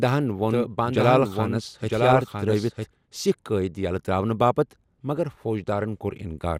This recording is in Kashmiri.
تہٕ بانداہن وو٘ن جلال خانس ہتھیار تر٘ٲوِتھ سِكھ قٲدۍ یلہٕ تر٘اونہٕ باپتہِ مگر فوجدارن كو٘ر اِنكار